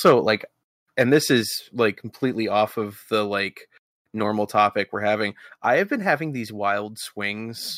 also like and this is like completely off of the like normal topic we're having. I have been having these wild swings